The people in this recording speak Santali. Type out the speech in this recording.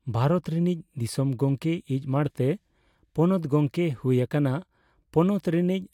ᱵᱷᱟᱨᱚᱛ ᱨᱤᱱᱤᱡ ᱫᱤᱥᱚᱢ ᱜᱚᱢᱠᱮ ᱤᱡ ᱢᱟᱬᱛᱮ, ᱯᱚᱱᱚᱛ ᱜᱚᱢᱠᱮᱭ ᱦᱩᱭ ᱟᱠᱟᱱᱟ ᱯᱚᱱᱚᱛ ᱨᱤᱱᱤᱡ